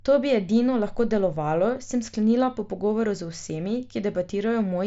To bi edino lahko delovalo, sem sklenila po pogovoru z vsemi, ki debatirajo v moji